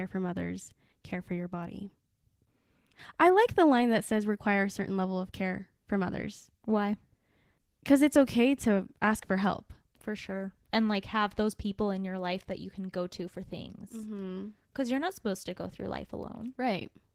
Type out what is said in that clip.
from others, care for your body. I like the line that says require a certain level of care from others. Why? Because it's okay to ask for help. For sure. And like have those people in your life that you can go to for things. Mm-hmm. Because mm-hmm. you're not supposed to go through life alone. Right.